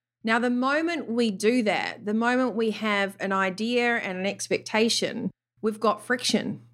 Now, the moment we do that, the moment we have an idea and an expectation, we've got friction,